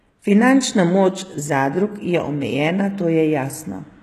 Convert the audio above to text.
Finančna moč zadrug je omejena, to je jasno.